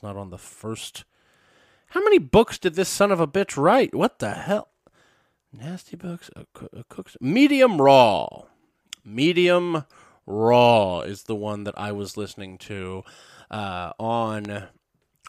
not on the first. How many books did this son of a bitch write? What the hell? Nasty books, a, a cook's medium raw, medium raw is the one that I was listening to uh, on